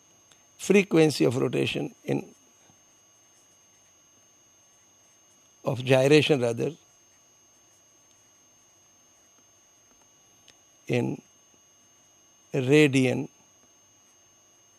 frequency of rotation in of gyration rather in radian